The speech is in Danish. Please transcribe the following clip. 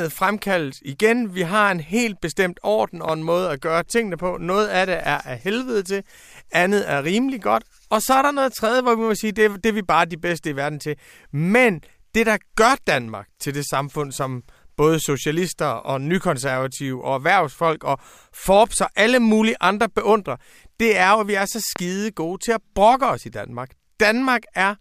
fremkaldes igen. Vi har en helt bestemt orden og en måde at gøre tingene på. Noget af det er af helvede til, andet er rimelig godt, og så er der noget tredje, hvor vi må sige, det, det er vi bare de bedste i verden til. Men det, der gør Danmark til det samfund, som både socialister og nykonservative og erhvervsfolk og Forbes og alle mulige andre beundrer, det er jo, at vi er så skide gode til at brokke os i Danmark. Danmark er